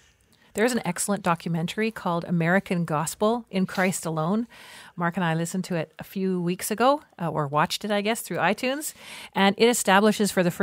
There's an excellent documentary called American Gospel in Christ Alone. Mark and I listened to it a few weeks ago, uh, or watched it, I guess, through iTunes. And it establishes for the first